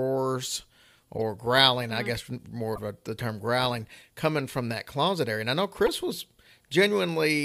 roars or growling, mm-hmm. I guess more of a, the term growling, coming from that closet area. And I know Chris was genuinely